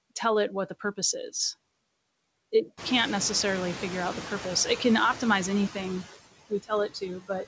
tell it what the purpose is. It can't necessarily figure out the purpose. It can optimize anything we tell it to, but